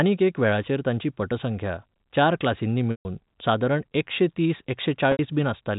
आनीक एक वेळाचेर ताची पटसंख्या, चार क्लासिंनी मेळून, सादारण एकशें तीस एकशें चाळीसबी आसताली